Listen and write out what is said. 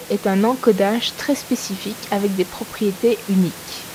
est un encodage très spécifique avec des propriétés uniques.